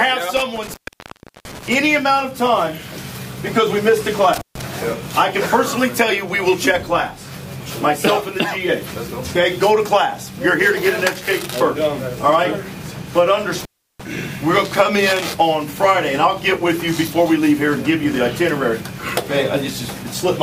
have any amount of time because we missed a class. I can personally tell you we will check class. Myself and the GA. Okay, go to class. You're here to get an education first. All right? But understand, we're going to come in on Friday, and I'll get with you before we leave here and give you the itinerary. Okay, I just, it slipped